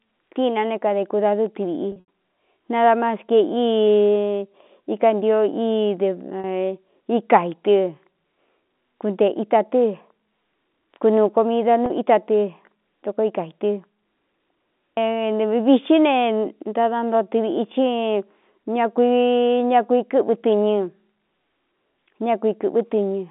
tíꞌna né kadē kudadú tɨviꞌi nadamáski e í ika ntio dɨ íka i tɨ kunteē itā tɨ́ kunuu komida nú íta tɨ doko í kā ītɨ vixí ne ntada nto tɨ viꞌi i ña kui ña kui kɨ́ꞌvɨ tɨñɨ ñá kui kɨ̄ꞌvɨ́ tɨñɨ.